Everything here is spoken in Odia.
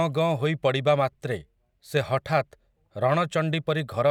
ଗଁ ହୋଇ ପଡ଼ିବା ମାତ୍ରେ ସେ ହଠାତ୍ ରଣ ଚଣ୍ଡି ପରି ଘର